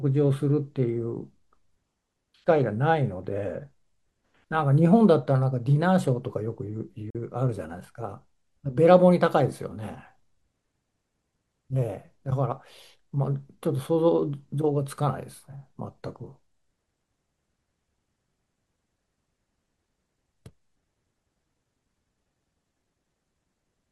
事をするっていう機会がないので、なんか日本だったらなんかディナーショーとかよく言う、言うあるじゃないですか。べらぼうに高いですよね。ねえ、だから、まあ、ちょっと想像がつかないですね、全く。